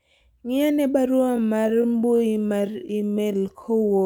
ng'i ane barua mar mbui mar email kowuok